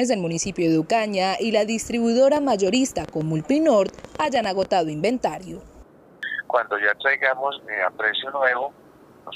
del municipio de Ucaña y la distribuidora mayorista como Comulpinort hayan agotado inventario. Cuando ya traigamos eh, a precio nuevo,